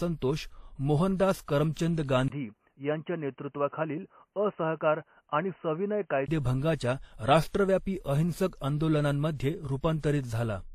असंतोष मोहनदास करमचंद गांधी यांच्या नेतृत्वाखालील असहकार आणि सविनय कायदेभंगाच्या राष्ट्रव्यापी अहिंसक आंदोलनांमध्ये रूपांतरित झाला.